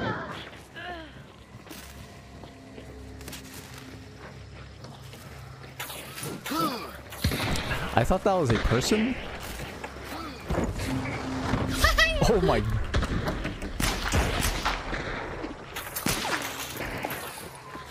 I thought that was a person? oh my